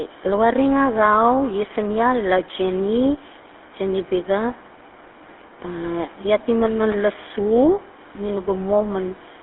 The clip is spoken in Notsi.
Lawareng axau yesen ya ila jenny, jenny bixa, a ya ti manman lasu, mi nu gu mo, ma nugu